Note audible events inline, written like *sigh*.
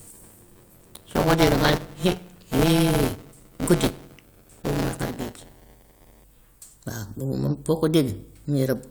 soo ko dégg ma ngay xi xii guddi boobu mooy xar *unintelligible* waaw boobu moom foo ko déggee mu ngi rëbb